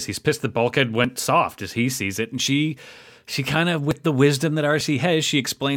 He's pissed that Bulkhead went soft as he sees it, and she, she kind of with the wisdom that Arcee has, she explains,